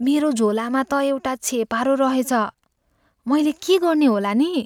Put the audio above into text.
मेरो झोलामा त एउटा छेपारो रहेछ। मैले के गर्ने होला नि?